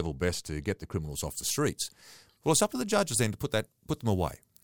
level best to get the criminals off the streets. Well, it's up to the judges then to put that put them away.